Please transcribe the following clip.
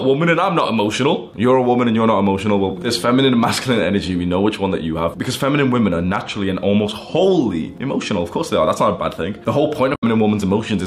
woman and I'm not emotional. You're a woman and you're not emotional. Well, there's feminine and masculine energy. We know which one that you have because feminine women are naturally and almost wholly emotional. Of course they are. That's not a bad thing. The whole point feminine woman's emotions is